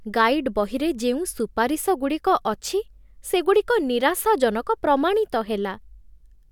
Guide ବହିରେ ଯେଉଁ ସୁପାରିଶଗୁଡ଼ିକ ଅଛି, ସେଗୁଡ଼ିକ ନିରାଶାଜନକ ପ୍ରମାଣିତ ହେଲା।